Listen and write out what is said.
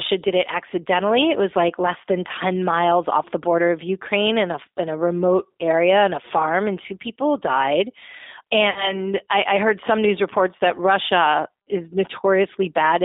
did it accidentally. It was like less than 10 miles off the border of Ukraine in a, in a remote area and a farm, and two people died. And I, I heard some news reports that Russia is notoriously bad